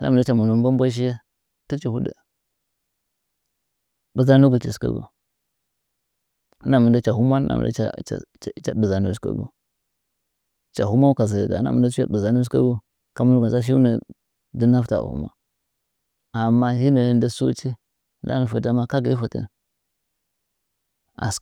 Ndɨda mɨnde cha monu mbomboi shiye tɨchi huɗɚ ɓɨza nugɨchi sɨkɚgu ndɨɗa mɨndɚ cha hɨmwau ndɨɗa mɨndɚ cha cha cha ɓɨzanu sɨkɚgu cha hɨmwau ka sɚ gaa ndɨɗa mɨndɚ cha ɓɨzanu sɨkɚgu ka ɓaza shih nɚɚ dɨ nafta a hɨmwa amma hɨ nɚɚ ndɨ stuchi ndɨɗangɚn fetɚ ma kagɨye fɚtɚn a sɨkɚ